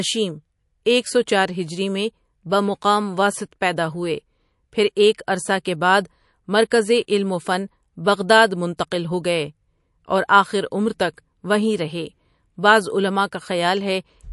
ہشیم ایک سو چار ھ میں بمقام واسطہ پیدا ہوئے، پھر ایک عرصہ کے بعد مرکز علم وفن بغداد منتقل ہوگئے تھے اورآخر عمر تک وہیں رہے، بعض علماء کا خیال ہےکہ